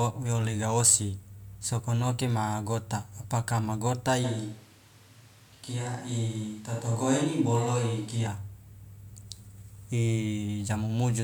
o wolega osi sokonoke magota apaka magota i kia i totogoini bolo ikia i ja mumujutu